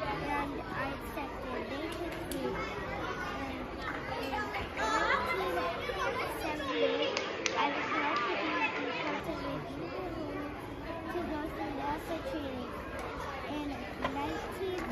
In 1983,